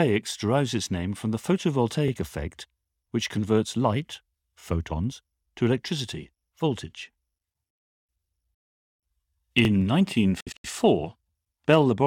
derives its name from the photovoltaic effect, which converts light, photons, to electricity, voltage. In 1954, Bell